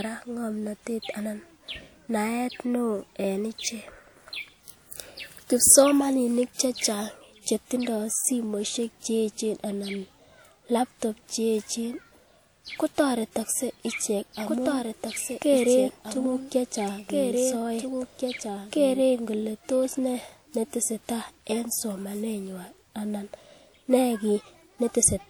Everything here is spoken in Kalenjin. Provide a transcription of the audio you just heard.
kora ng'omnotet ana naet neoo en ichek kipsomaninik chechang chetindoo simoisiek cheechen anan laptop cheechen ketoretokse ichek amun keren tuguk chechang en soet keren kole tos nee netesetai en somanet nywan ana nee kit netesetai